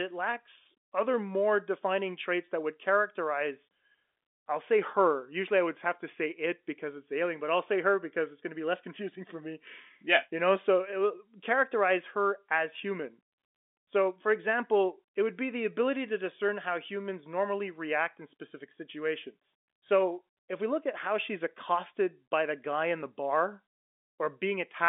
it lacks other more defining traits that would characterize I'll say her. Usually I would have to say it because it's alien, but I'll say her because it's going to be less confusing for me. Yeah. You know, so it will characterize her as human. So, for example, it would be the ability to discern how humans normally react in specific situations. So, if we look at how she's accosted by the guy in the bar or being